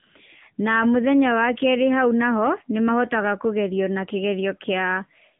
na mũthenya wa keerĩ hau naho, nĩmahotaga kũgerio na kĩgerio kia